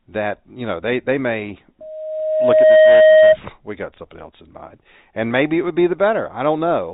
that, you know, they, they may look at this list and say, we got something else in mind. And maybe it would be the better. I don't know.